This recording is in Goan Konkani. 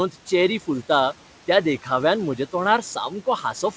चेरी फुलता त्या देखाव्यान म्हज्या तोंडार सामको हांसो